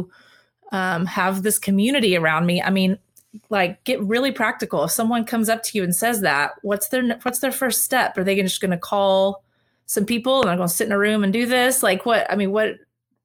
um, have this community around me. I mean, like get really practical. If someone comes up to you and says that, what's their what's their first step? Are they just going to call some people and they're going to sit in a room and do this? Like what? I mean, what